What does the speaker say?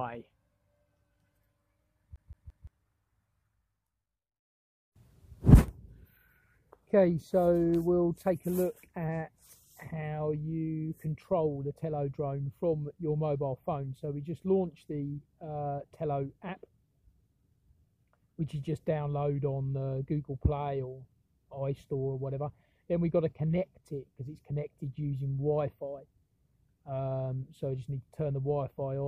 away. Okay, so we'll take a look at how you control the Tello drone from your mobile phone. So we just launched the uh, Tello app, which you just download on the Google Play or iStore or whatever. Then we've got to connect it because it's connected using Wi-Fi. Um, so I just need to turn the Wi-Fi on,